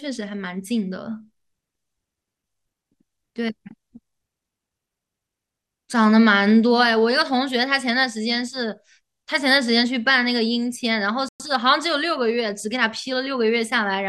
确实还蛮近的。对。涨得蛮多哎，我一个同学，他前段时间是，他前段时间去办那个英签，然后是好像只有六个月，只给他批了六个月下来，然